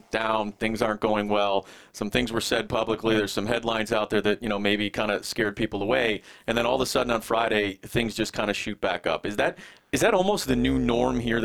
down, things aren't going well. Some things were said publicly. There's some headlines out there that, you know, maybe kind of scared people away. And then all of a sudden on Friday, things just kind of shoot back up. Is that is that almost the new norm here